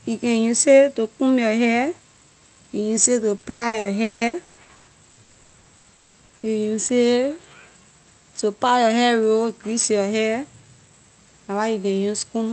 you can use it to comb yor hair- you use it to plait yor hair. You use it to part yor hair- roll, grease your hair, dah why ley can use comb,